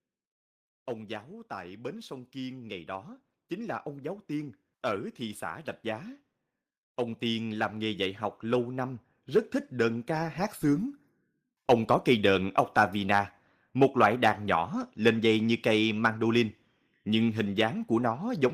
Ông giáo tại Bến Sông Kiên ngày đó chính là ông giáo tiên ở thị xã Rạch Giá. Ông tiên làm nghề dạy học lâu năm, rất thích đơn ca hát sướng. Ông có cây đờn Octavina, một loại đàn nhỏ lên dây như cây mandolin, nhưng hình dáng của nó giống